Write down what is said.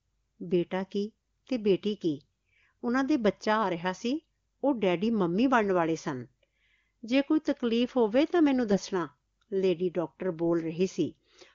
ਬੇਟਾ ਕੀ ਤੇ ਬੇਟੀ ਕੀ ਉਹਨਾਂ ਦੇ ਬੱਚਾ ਆ ਰਿਹਾ ਸੀ ਉਹ ਡੈਡੀ ਮੰਮੀ ਬਣਨ ਵਾਲੇ ਸਨ ਜੇ ਕੋਈ ਤਕਲੀਫ ਹੋਵੇ ਤਾਂ ਮੈਨੂੰ ਦੱਸਣਾ ਲੇਡੀ ਡਾਕਟਰ ਬੋਲ ਰਹੀ ਸੀ